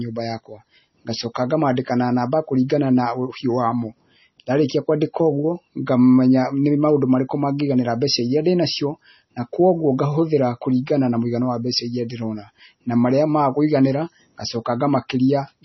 nyũmba yakwa. ngacoka ngamandĩka na namba kũringana na ũhiũ wamo. Ndarĩkia kũandĩka ũguo, ngamenya nĩ maũndũ marĩkũ mangĩiganĩra mbeca iria ndĩ nacio, na koguo ngahũthĩra kũringana na mũigana wa mbeca iria ndĩrona na marĩa maga kũiganĩra ngacoka ngamakĩria